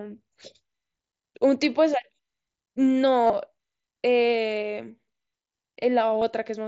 un tipo de sal- No, eh, en la otra que es más